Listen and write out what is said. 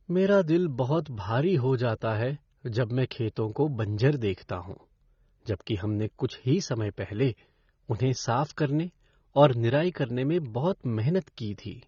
मेरा दिल बहुत भारी हो जाता है जब मैं खेतों को बंजर देखता हूँ जब कि हमने कुछ ही समय पहले उन्हें साफ़ करने और निराई करने में बहुत मेहनत की थी।